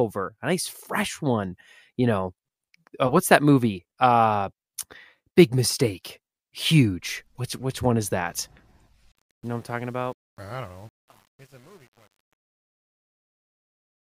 a nice fresh one. You know, uh, what's that movie? Uh, Big Mistake, huge. Which which one is that? You know I'm talking about? I don't know. Oh, it's a movie question. I can't answer movie questions. It's a movie